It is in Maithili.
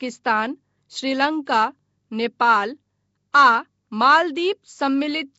पाकिस्तान, श्रीलङ्का, नेपाल आ मालदीव सम्मिलित